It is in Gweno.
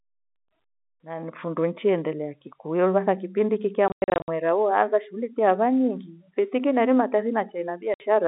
Na nifundu nchiendelea kikuyo vathakipindi hiki kya mwera mwera huanza shughuli tia va nyingi vethikinare matathi na chai na biashara